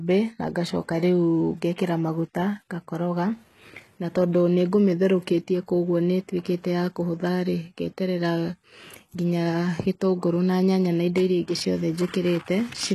cumbĩ nangacoka rĩu ngekĩra maguta ngakoroga. Na tondũ nĩngũmĩtherũkĩtie koguo nĩ ĩtuĩkĩte ya kũhũtha-rĩ ngeterera nginya gĩtũngũrũ na nyanya na indo iria ingĩ njĩkĩrire